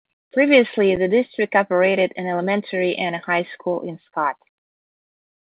Previously, the district operated an elementary and a high school in Scott.